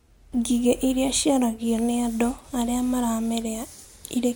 Ngigĩ iria ciaragio nĩ andũ arĩa maramĩrĩa irĩ